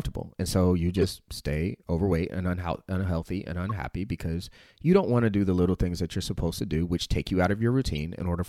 uncomfortable. And so you just stay overweight and unhealthy and unhappy because you don't want to do the little things that you're supposed to do, which take you out of your routine in order for